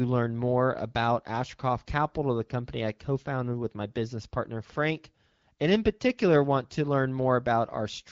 learn more about Ashcroft Capital, the company I co founded with my business partner Frank, and in particular want to learn more about our